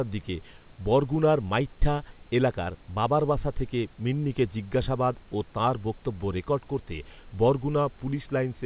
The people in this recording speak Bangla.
দিকে বরগুনার মাইঠা এলাকার বাবার বাসা থেকে মিন্নিকে জিজ্ঞাসাবাদ ও তাঁর বক্তব্য রেকর্ড করতে বরগুনা পুলিশ লাইনসে